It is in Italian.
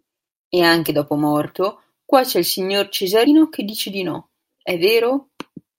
E anche dopo morto, qua c'è il signor Cesarino che dice di no, è vero?